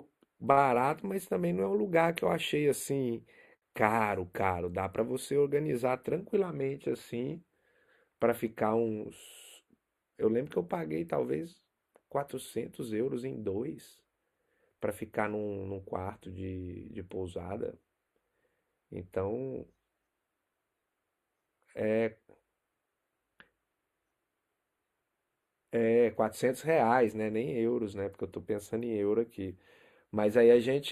barato, mas também não é um lugar que eu achei assim caro, caro. Dá pra você organizar tranquilamente assim pra ficar uns. Eu lembro que eu paguei talvez 400 euros em dois pra ficar num, num quarto de, de pousada. Então É 400 reais, né? Nem euros, né? Porque eu tô pensando em euro aqui. Mas aí a gente,